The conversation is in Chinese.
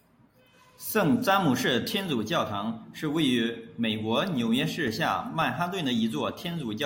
圣詹姆士天主教堂是位于美国纽约市下曼哈顿的一座天主